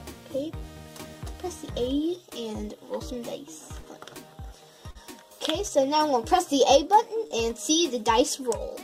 Okay, press the A and roll some dice. Okay, so now I'm gonna press the A button and see the dice roll.